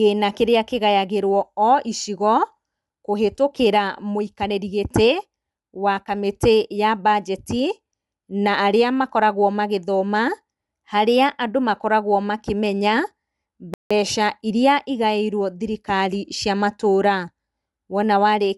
kĩgĩna kĩrĩa kĩgayagĩrwo o icigo kũhĩtũkĩra mũikarĩri gĩtĩ wa kamĩtĩ ya mbanjeti, na arĩa makoragwo magĩthoma harĩa andũ makoragwo makĩmenya mbeca iria igaĩirwo thirikari cia matũra. Wona warĩkia